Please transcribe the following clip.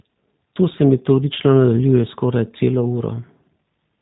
To se metodično nadaljuje skoraj celo uro.